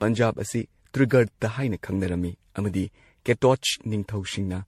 ꯄꯟꯖꯥꯕ ꯑꯁꯤ ꯇ꯭ꯔꯤꯒꯔꯇ ꯍꯥꯏꯅ ꯈꯪꯅꯔꯝꯃꯤ ꯑꯃꯗꯤ ꯀꯦꯇꯣꯆ ꯅꯤꯡꯊꯧꯁꯤꯡꯅ